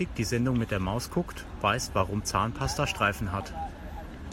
die Sendung mit der Maus guckt, weiß warum Zahnpasta Streifen hat.